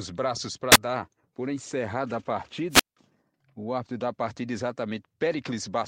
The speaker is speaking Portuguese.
os braços para dar por encerrada a partida. O árbitro da partida exatamente, Pericles